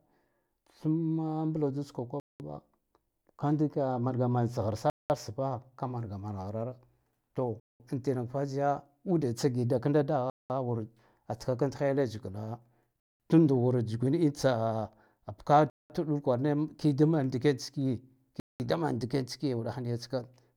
thimma mbladu tska koɓa ka ndika mangaghrsar sba ka mangamana ghraro to in tenak fatsuja ude tsagiɗdakanda dagha wur atkakanhe leshgla tunda wur jibine itsa abka tɗul kwarane kida man digentskiye kida man dgetskiye uɗakh yinatska